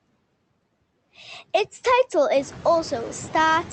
Its title is also "Startide